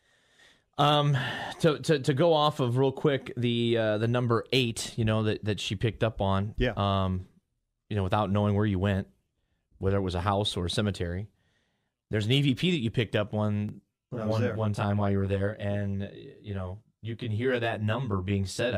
Um, to, to, to go off of real quick the uh, the number eight, you know that that she picked up on. Yeah. Um, you know, without knowing where you went, whether it was a house or a cemetery. There's an EVP that you picked up one one, one time while you were there, and you know you can hear that number being said.